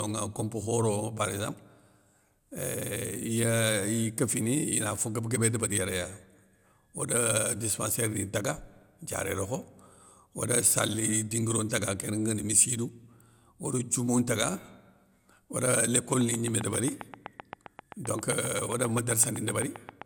dononŋa kompo khoro parézample, éuuh iyeuh iye kéfini, ina fo guéb guébé débéri yéréya ode dispe. ssaire ni ntaga, diarérokho, ode sali dinguiro ntaga kén nguéni, missidou, ode djoumo ntaga, oda lécoleni gnimé débéri, donc euuh ode madarssa ni ndébéri,